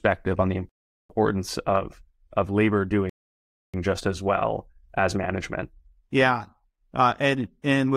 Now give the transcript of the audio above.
perspective on the importance of of labor doing just as well as management. Yeah, uh, and and